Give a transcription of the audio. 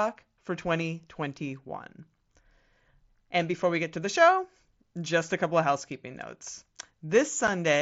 talk for 2021. And before we get to the show, just a couple of housekeeping notes. This Sunday,